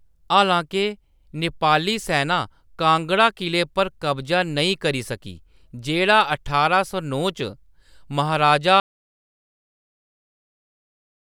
हालांके, नेपाली सैना कांगड़ा किले पर कब्जा नेईं करी सकी, जेह्‌‌ड़ा ठारां सौ नौ च महाराजा